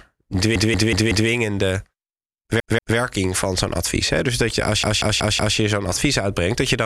dwingende werking van zo'n advies. Hè? Dus dat je als je zo'n advies uitbrengt, dat je dan